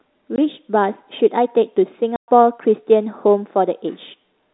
which bus should I take to Singapore Christian Home for The Aged